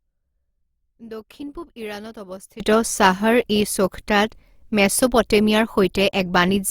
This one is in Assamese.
দক্ষিণ পূব ইৰাণত অৱস্থিত শ্বাহৰ ই ছোখটাত মেছোপটেমিয়াৰ সৈতে এক বাণিজ্যিক